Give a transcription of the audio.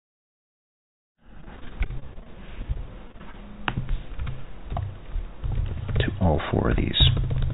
we'll just add it to all four of these.